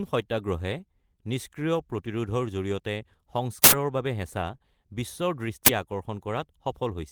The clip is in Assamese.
সত্যাগ্ৰহ ("নিষ্ক্ৰিয় প্ৰতিৰোধৰ জৰিয়তে সংস্কাৰৰ বাবে হেঁচা") বিশ্বৰ দৃষ্টি আকৰ্ষণ কৰাত সফল